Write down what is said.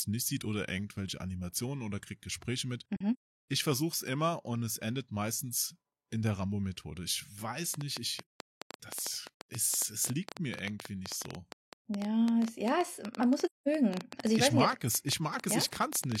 nicht sieht oder irgendwelche Animationen oder kriegt Gespräche mit. Mhm. Ich versuch's immer und es endet meistens in der Rambo-Methode. Ich weiß nicht, ich, das ist, es liegt mir irgendwie nicht so. Ja, es, ja, es, man muss mögen. Also ich, ich mag nicht. es, ich mag es, ja? ich kann's nicht.